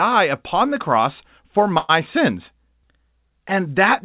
die upon the cross for my sins. And that